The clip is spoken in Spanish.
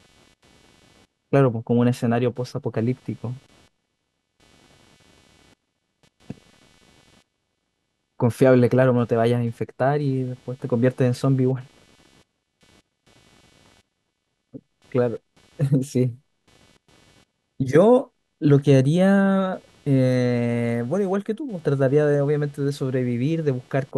Claro, pues como un escenario post-apocalíptico. Confiable, claro, no te vayas a infectar y después te conviertes en zombie igual. Claro, sí. Yo lo que haría, eh, bueno, igual que tú, pues, trataría de, obviamente, de sobrevivir, de buscar